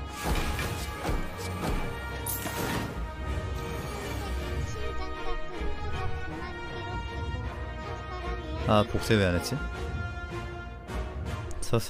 아, 복세 왜안 했지? 첫사랑